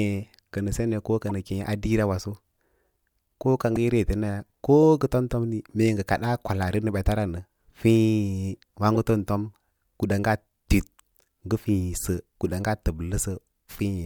kənə seneko konə ɗini ɗiire waso ko ka ngə īrin ete nayâ ko ngə tom tomni mee ngə kadaa kwalaari ma ɓetara nə feê wǎǎgəto ən tom kuɗa tib ngə fiisə təbləsə fěě